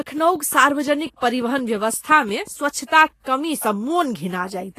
लखनऊक सार्वजनिक परिवहन व्यवस्थामे स्वच्छताक कमीसँ मन घिना जाइत